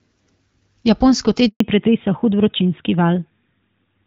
Japonsko te dni pretresa hud vročinski val.